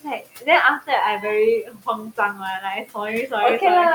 like then after that I very 慌张 lah like sorry sorry sorry